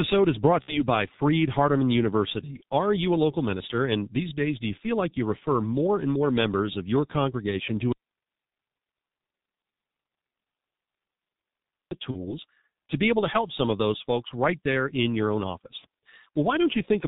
episode is brought you by Freed Hardeman University. Are you a local minister? And these days, do you feel like you refer more and more members of your congregation to the tools to be able to help some of those folks right there in your own office? Well, why don't you think